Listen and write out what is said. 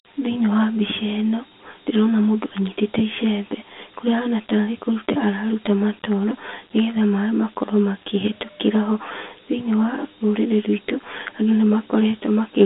Thĩinĩ wa mbica ĩno, ndĩrona mũndũ anyitĩte icembe, kũrĩa ahana tarĩ kũruta araruta matooro, nĩgetha maĩ makorwo makĩhĩtũkĩra ho. Thĩinĩ wa rũrĩrĩ rwitũ, andũ nĩ makoretwo